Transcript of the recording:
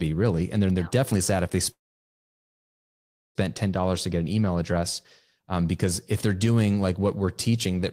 be really and then they're, no. definitely sad if they spent ten dollars to get an email address um, because if they're doing like what we're teaching that